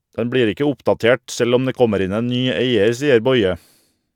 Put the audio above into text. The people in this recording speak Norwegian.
Den blir ikke oppdatert, selv om det kommer inn en ny eier, sier Boye.